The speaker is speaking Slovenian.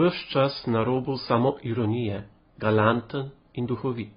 Ves čas na robu samoironije, galanten in duhovit.